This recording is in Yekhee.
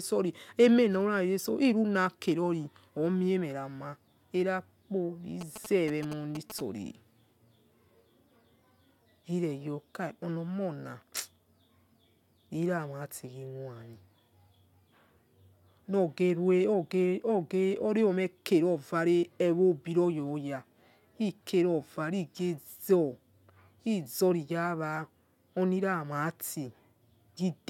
resori emenaruare resori irunakerori omie merame erakpo rizewomeh nitsoni riregokai onomoh rirarati ghi wami noghe orghe oriomeke rovare ewo niroyo ga ikerovare igezor izori yawa oniramati